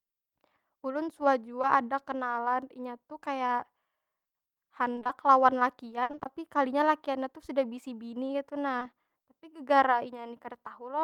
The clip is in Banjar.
Ulun suah jua ada kenalan, inya tu kaya handak lawan lakian, tapi kalinya lakiannya tu sudah bisi bini kaytu nah. Tapi gegara inya ni kada tau lo,